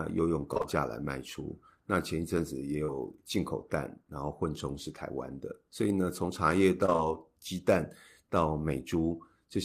又用高价来卖出。那前一阵子也有进口蛋，然后混种是台湾的，所以呢，从茶叶到鸡蛋到美猪这